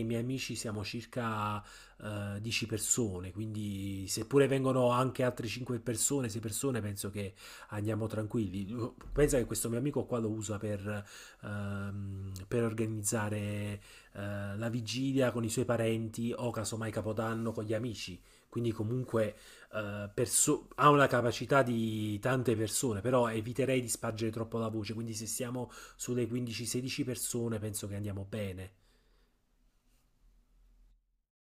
i miei amici siamo circa eh, 10 persone, quindi seppure vengono anche altre 5 persone, 6 persone, penso che andiamo tranquilli. Pensa che questo mio amico qua lo usa per, ehm, per organizzare eh, la vigilia con i suoi parenti o casomai Capodanno con gli amici. Quindi comunque eh, perso- ha una capacità di tante persone, però eviterei di spargere troppo la voce, quindi se siamo sulle 15-16 persone penso che andiamo bene.